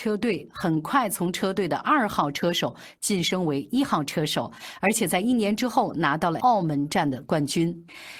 车队，很快从车队的二号车手晋升为一号车手，而且在一年之后拿到了澳门站的冠军。